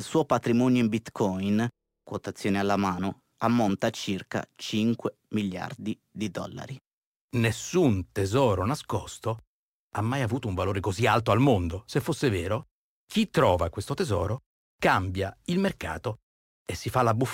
suo patrimonio in bitcoin, quotazioni alla mano, ammonta a circa 5 miliardi di dollari. Nessun tesoro nascosto ha mai avuto un valore così alto al mondo. Se fosse vero, chi trova questo tesoro cambia il mercato e si fa la